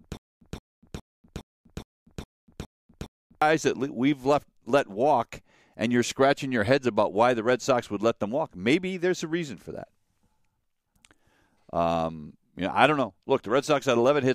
guys that we've left let walk, and you're scratching your heads about why the Red Sox would let them walk. Maybe there's a reason for that. Um, you know, I don't know. Look, the Red Sox had 11 hits